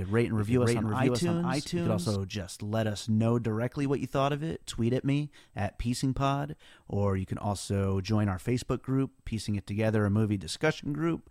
you could rate and review us on iTunes. You could also just let us know directly what you thought of it. Tweet at me at PiecingPod, or you can also join our Facebook group, Piecing It Together, a movie discussion group,